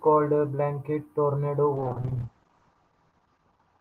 called a blanket tornado warning.